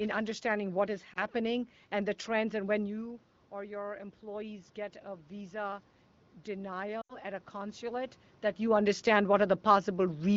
in understanding what is happening and the trends, and when you or your employees get a visa denial at a consulate, that you understand what are the possible